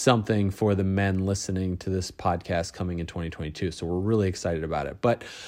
something for the men listening to this podcast coming in 2022. So we're really excited about it. But